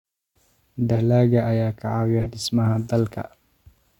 dalagga ayaa ka caawiya dhismaha dalka.